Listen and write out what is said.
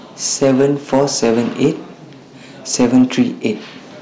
seven four seven eight seven three eight